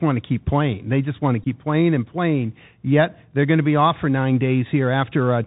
want to keep playing. They just want to keep playing and playing. Yet, they're going to be off for nine days here after uh,